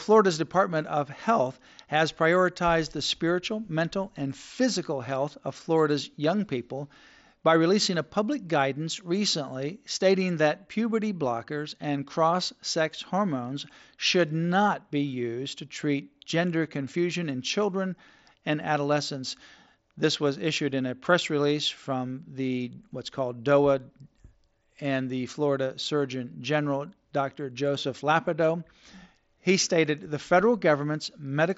Florida's Department of Health has prioritized the spiritual, mental, and physical health of Florida's young people by releasing a public guidance recently stating that puberty blockers and cross sex hormones should not be used to treat gender confusion in children and adolescents. This was issued in a press release from the what's called DOH and the Florida Surgeon General, Dr. Joseph Ladapo. He stated the federal government's medical